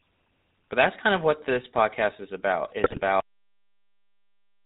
But that's kind of what this podcast is about is about